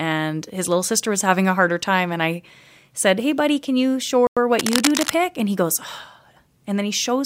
And his little sister was having a harder time. And I said, Hey, buddy, can you show her what you do to pick? And he goes, oh. And then he shows